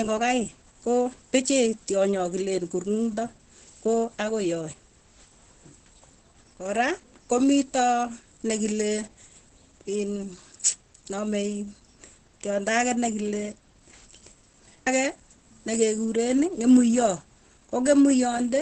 ingokaik, koo pichiiy tionyoo kilen kurungto koo akoi yoe kora komito nekile inn nekile naame iin tiondo agee nekilee nekikuree ng'emuyoo koo kemuyondee